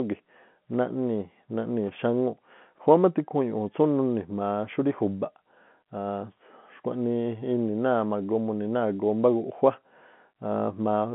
tsúgi̱ꞌ naꞌni xáŋúu̱ꞌ. Júwá má tikhuun ñu̱ꞌju̱n tsú nuni̱ jma̱a xúrí ju̱ba̱ꞌ aan xkuaꞌnii ini̱ náa̱ magoo muni̱ náa̱ agoo mbá guꞌjuá aan jma̱a